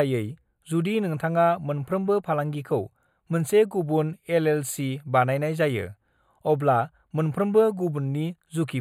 उल्थायै, जुदि नोंथाङा मोनफ्रोमबो फालांगिखौ मोनसे गुबुन एल.एल.सी. बानायनाय जायो, अब्ला मोनफ्रोमबो गुबुननि